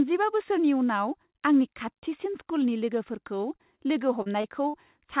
थामजिबा बोसोरनि उनाव आंनि खाथिसिन स्कुलनि लोगोफोरखौ लोगो हमनायखौ